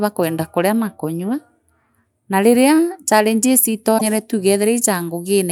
ibakwenda kana na kanyua na ririra challenges itwonyene tugoothera ija ngugine